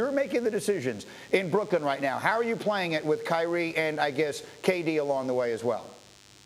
you're making the decisions in Brooklyn right now, how are you playing it with Kyrie and I guess KD along the way? away as well.